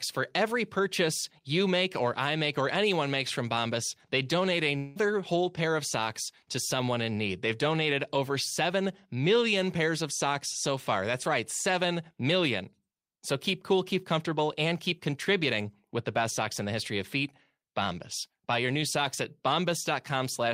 For every purchase you make or I make or anyone makes from Bombas, they donate another whole pair of socks to someone in need. They've donated over 7 million pairs of socks so far. That's right, 7 million. So keep cool, keep comfortable, and keep contributing with the best socks in the history of feet, Bombas. Buy your new socks at bombas.com slash